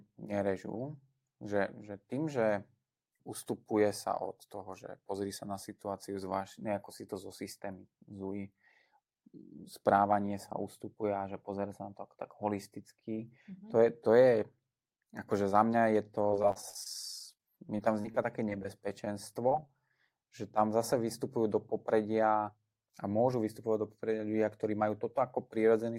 nerežú. Že, že tým, že ustupuje sa od toho, že pozri sa na situáciu, zvlášť nejako si to zo systémy zúji, správanie sa ustupuje a že pozera sa na to ako tak holisticky. Mm-hmm. To, je, to je, akože za mňa je to zase mi tam vzniká také nebezpečenstvo, že tam zase vystupujú do popredia a môžu vystupovať do popredia ľudia, ktorí majú toto ako prirodzený